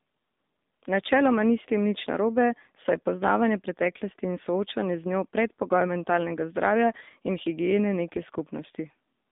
Načeloma ni s tem nič narobe, saj je poznavanje preteklosti in soočanje z njo predpogoj mentalnega zdravja in higiene neke skupnosti.